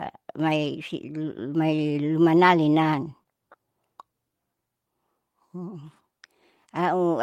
maisi lu lumanalinam au